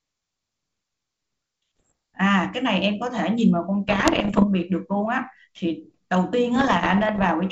À, cái này em có thể nhìn vào con cá để em phân biệt được luôn á. Thì đầu tiên á, là nên vào cái